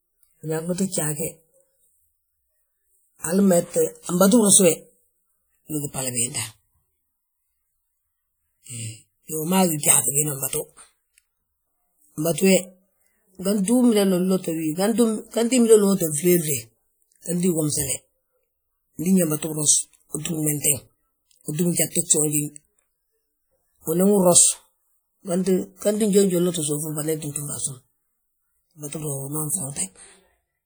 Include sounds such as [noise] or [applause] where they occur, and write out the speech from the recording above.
Gloti gjaa ge, [hesitation] mbatu biros we, begí bbala biinda. He wi ma gí gyaaŧi giinda ma mbatu, mbatu we gantu umida lot lote wi, ganti imida wi lotte flee flee, ganti iwom sele. Ndi nyaa mbatu biros, utúm gmentiŋ, utúm gjagtu gsoonj, unan wi ros, ganti njalu njal uloti suufi nfana, ii tti túmwa a bsúm. Mbatu ros wi ma wi nfuuŋ te.